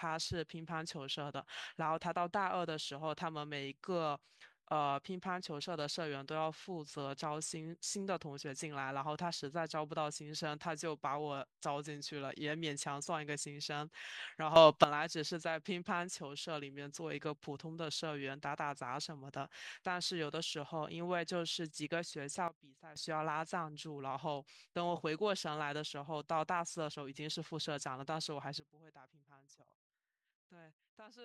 他是乒乓球社的，然后他到大二的时候，他们每一个呃乒乓球社的社员都要负责招新新的同学进来，然后他实在招不到新生，他就把我招进去了，也勉强算一个新生。然后本来只是在乒乓球社里面做一个普通的社员，打打杂什么的。但是有的时候因为就是几个学校比赛需要拉赞助，然后等我回过神来的时候，到大四的时候已经是副社长了，但是我还是不会打乒乓球。对，但是